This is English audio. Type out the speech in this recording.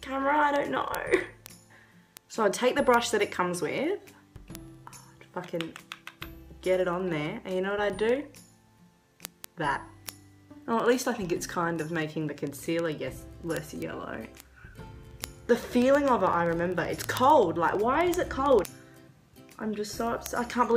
camera? I don't know. So I take the brush that it comes with, fucking get it on there, and you know what I do? that. Well, at least I think it's kind of making the concealer yes less yellow. The feeling of it, I remember. It's cold. Like, why is it cold? I'm just so upset. I can't